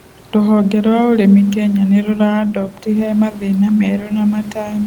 Rũhonge rwa ũrĩmi Kenya nĩrũraandobti he mathĩna merũ na matanya